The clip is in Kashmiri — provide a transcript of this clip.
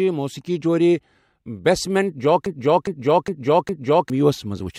چہِ موسیقی جورِ بیسمینٹ جاكس 'رومِیو' ہس منٛز وچھنہٕ